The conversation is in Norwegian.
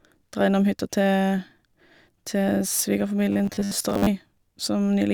Dra innom hytta til til svigerfamilien til søstera mi, som nylig